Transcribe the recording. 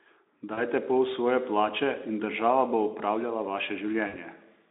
Dajte pol svoje plače in država bo upravljala vaše življenje?